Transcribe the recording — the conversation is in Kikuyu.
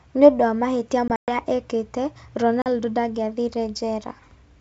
Nĩ ũndũ wa mahĩtia marĩa ekĩte, Ronaldo ndangĩathire njera.